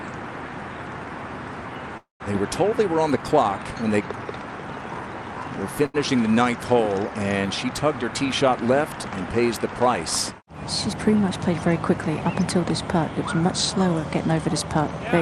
They were told they were on the clock when they were finishing the ninth hole, and she tugged her tee shot left and pays the price. She's pretty much played very quickly up until this putt. It was much slower getting over this putt. There